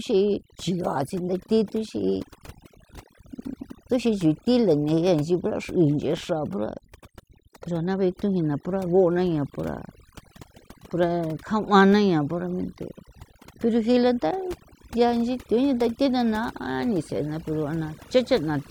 thunxi chia tsintha thi thixi'in thuxi xutila negee ncho pero xruin nche xra para na bee thujina para guna'ia para kjao'a na ya poramente pero jila tha yaa nchi thi nthe thi nana a ni ts'ena pero ana nche chena thi